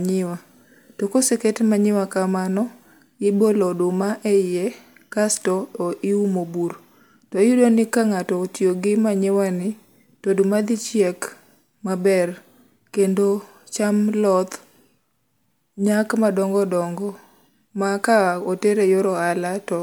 manyiwa. To koseket manyiwa kamano, ibolo oduma e iye, kast, iumo bur. To iyudo ni ka ngáto otiyo gi manyiwa ni, to oduma dhi chiek, maber. Kendo cham loth, nyak madongo dongo ma ka oter e yor ohala, to